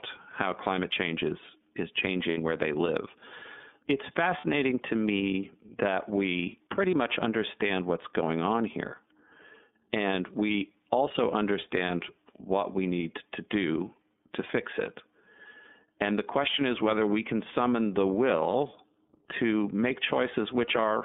how climate change is, is changing where they live it's fascinating to me that we pretty much understand what's going on here and we also understand what we need to do to fix it. And the question is whether we can summon the will to make choices which are